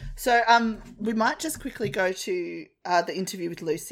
So um, we might just quickly go to uh, the interview with Lucy.